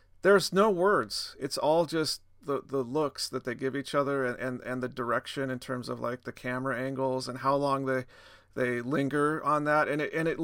there's no words. It's all just the the looks that they give each other and, and and the direction in terms of like the camera angles and how long they they linger on that and it and it